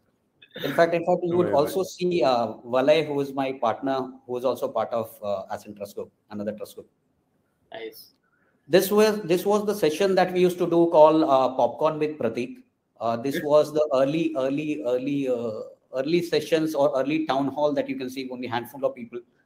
in fact, in fact, you would also see uh, who is my partner, who is also part of uh, Ascent Trust Group, another trust group. Nice. This was this was the session that we used to do called uh, Popcorn with Prateek. Uh, this was the early, early, early uh, early sessions or early town hall that you can see only handful of people.